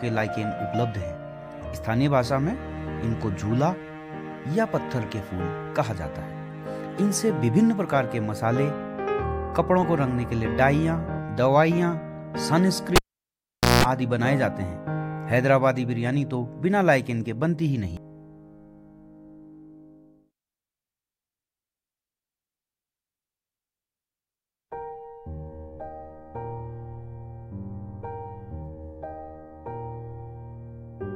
के लाइकेन उपलब्ध हैं स्थानीय भाषा में इनको झूला या पत्थर के फूल कहा जाता है इनसे विभिन्न प्रकार के मसाले कपड़ों को रंगने के लिए डाइयाँ दवाइयाँ सनस्क्रीन आदि बनाए जाते हैं हैदराबादी बिरयानी तो बिना लाइकेन के बनती ही नहीं